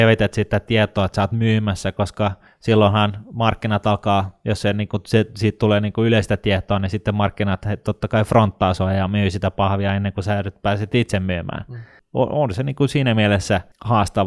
levität sitä tietoa, että sä oot myymässä, koska silloinhan markkinat alkaa, jos se, niin kuin, se, siitä tulee niin kuin yleistä tietoa, niin sitten markkinat he, totta kai fronttaa sua ja myy sitä pahvia ennen kuin sä pääset itse myymään. Mm. On, on se niin kuin siinä mielessä haastavaa